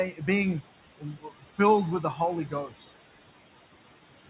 being filled with the Holy Ghost.